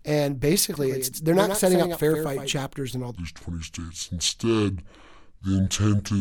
And basically, it's they're not setting up fair fight chapters in all these 20 states. Instead, the intent